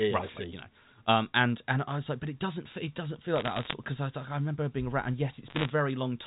yeah roughly, You know, um, and and I was like, but it doesn't it doesn't feel like that. I because sort of, I was like, I remember being around, and yes, it's been a very long